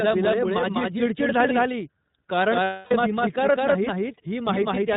बिलामुळे माझी चिडचिड झाली कारण विमा स्वीकारत नाहीत ही माहिती